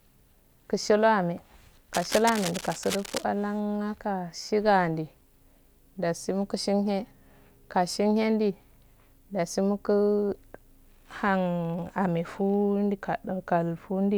kshulo amme kashids ame kasudu fwannaa shga andi dasi ukushinhe kashin hendi dasi muku han adefu kanl fundi